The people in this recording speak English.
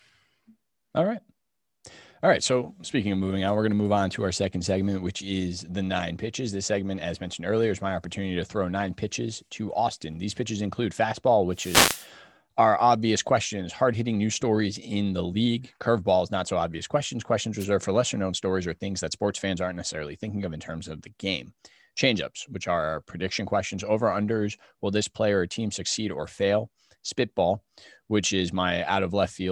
All right. All right. So speaking of moving on, we're going to move on to our second segment, which is the nine pitches. This segment, as mentioned earlier, is my opportunity to throw nine pitches to Austin. These pitches include fastball, which is our obvious questions, hard hitting news stories in the league, curveballs, not so obvious questions, questions reserved for lesser known stories or things that sports fans aren't necessarily thinking of in terms of the game. Changeups, which are our prediction questions, over unders, will this player or team succeed or fail? Spitball, which is my out of left field